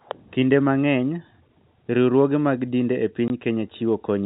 Kinde mang�eny, riwruoge mag dinde e piny Kenya chiwo kony